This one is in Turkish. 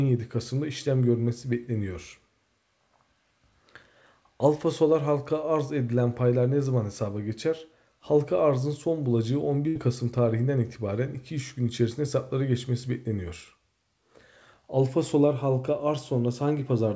17 Kasım'da işlem görmesi bekleniyor. Alfa Solar halka arz edilen paylar ne zaman hesaba geçer? Halka arzın son bulacağı 11 Kasım tarihinden itibaren 2-3 gün içerisinde hesaplara geçmesi bekleniyor. Alfa Solar halka arz sonrası hangi pazarda